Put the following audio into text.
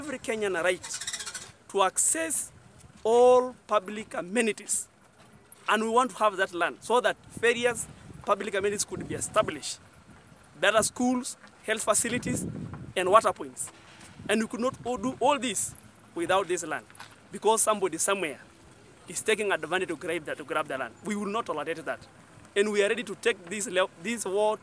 every Kenyan a right to access all public amenities. And we want to have that land so that various public amenities could be established. better schools, health facilities, and water points. And we could not do all this without this land because somebody somewhere is taking advantage to grab that, to grab the land. We will not tolerate that. And we are ready to take this, this war